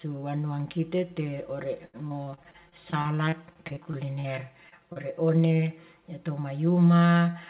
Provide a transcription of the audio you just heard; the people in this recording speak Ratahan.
su wanuang kite te ore' ngo salak te kuliner ore' one tetomayuma,